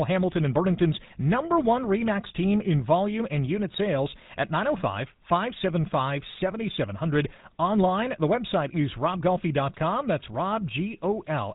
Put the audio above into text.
Hamilton and Burlington's number one REMAX team in volume and unit sales at 905 575 7700. Online, the website is robgolfi.com. That's rob, G O L